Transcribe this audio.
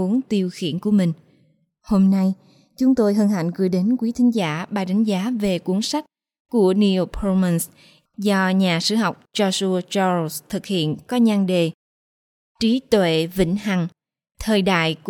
muốn tiêu khiển của mình. Hôm nay, chúng tôi hân hạnh gửi đến quý thính giả bài đánh giá về cuốn sách của Neil Postman do nhà sử học Joshua Charles thực hiện có nhan đề Trí tuệ vĩnh hằng Thời đại